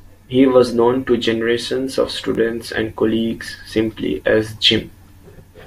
He was known to generations of students and colleagues simply as 'Gim'.